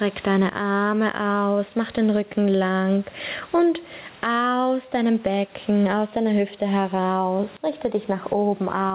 streck deine Arme aus, mach den Rücken lang und aus deinem Becken, aus deiner Hüfte heraus. Richte dich nach oben